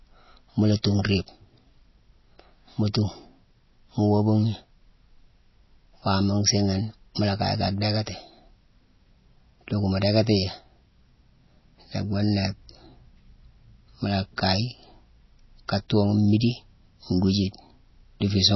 mu la tungh riibe, mu tungh, mu woobughi, waama nsiighine, mu la kayi ka dhéckati. Looku mu dékati yi, nnébego nébe mu la kayi ka thoo mmidine, ngwijide, di fi